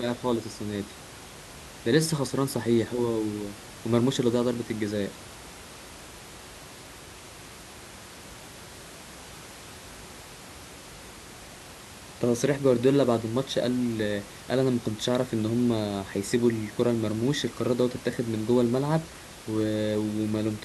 واقع خالص السنة دي ده لسه خسران صحيح هو و... ومرموش اللي ضيع ضربة الجزاء تصريح جوارديولا بعد الماتش قال قال انا ما كنتش اعرف ان هم هيسيبوا الكرة لمرموش القرار ده تتاخد من جوه الملعب و... وما